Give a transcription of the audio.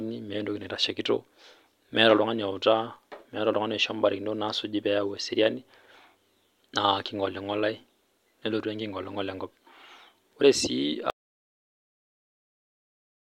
metaa oltung'ani oitashekito metaa oltung'ani owutaa metaa oltung'ani oishoyi mbarakinot naasuji pee eyau eseriani naa kingolingolae nelotu enkingolingol enkop ore sii